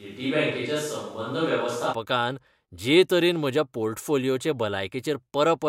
सिटीबँकेच्या संबंद वेवस्थापकान जे तरेन म्हज्या पोर्टफोलिओचे भलायकेचेर परपरत